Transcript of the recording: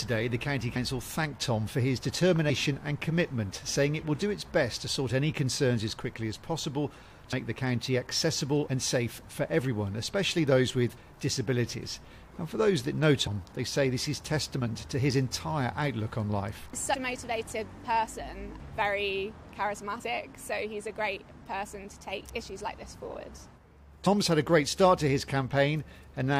today, the County Council thanked Tom for his determination and commitment, saying it will do its best to sort any concerns as quickly as possible to make the county accessible and safe for everyone, especially those with disabilities. And for those that know Tom, they say this is testament to his entire outlook on life. He's such a motivated person, very charismatic, so he's a great person to take issues like this forward. Tom's had a great start to his campaign and now